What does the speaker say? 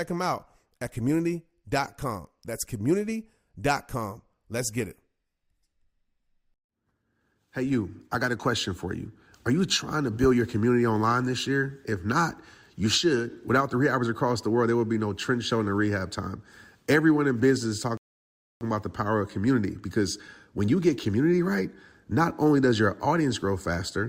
them out at community.com. That's community.com. Let's get it. Hey, you, I got a question for you. Are you trying to build your community online this year? If not, you should. Without the rehabbers across the world, there would be no Trent Shelton the rehab time. Everyone in business is talking about the power of community because when you get community right, not only does your audience grow faster,